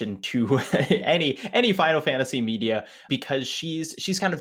to any any Final Fantasy media because she's she's kind of